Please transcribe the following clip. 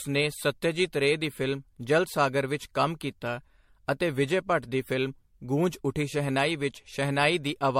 ਨੇ ਸੱਤਿਆਜੀਤ ਰੇਅ ਦੀ ਫਿਲਮ 'ਜਲਸਾਗਰ' ਵਿੱਚ ਕੰਮ ਕੀਤਾ ਅਤੇ ਵਿਜੈ ਭੱਟ ਦੀ ਫਿਲਮ 'ਗੂੰਜ ਉੱਠੀ ਸ਼ਹਿਨਾਈ' ਵਿੱਚ ਸ਼ਹਿਨਾਈ ਦੀ